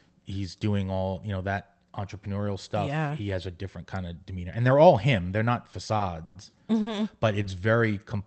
he's doing all you know that entrepreneurial stuff yeah. he has a different kind of demeanor and they're all him they're not facades mm-hmm. but it's very